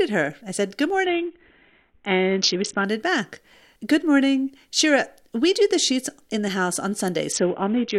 her. I said, Good morning. And she responded back. Good morning. Shira, we do the sheets in the house on Sunday, so I'll need your